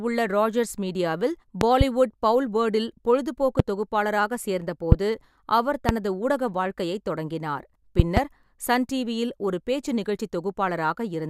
உள்ள ராஜர்ஸ் மீடியாவில் பாலிவுட் பவுல்வர்டில் பொழுதுபோக்கு தொகுப்பாளராக சேர்ந்தபோது அவர் தனது ஊடக வாழ்க்கையைத் தொடங்கினார், பின்னர் சன் டிவியில் ஒரு பேச்சு நிகழ்ச்சி தொகுப்பாளராக